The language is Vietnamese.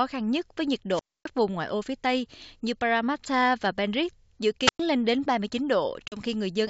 khăn nhất với nhiệt độ các vùng ngoại ô phía Tây như Parramatta và Bendick dự kiến lên đến 39 độ, trong khi người dân